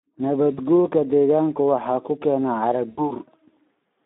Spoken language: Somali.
Nabaad-guurka deegaanku waxa uu keenaa carro-guur.